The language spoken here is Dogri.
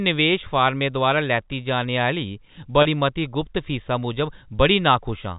नवेश फर्में द्वारा लैती जाने आह्‌ली बड़ी मती गुप्त फीसा मूजब बड़ी नाखुश आं।